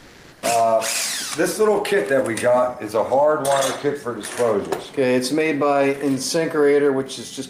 Uh, this little kit that we got is a hard kit for disposals. Okay, it's made by InSinkErator, which is just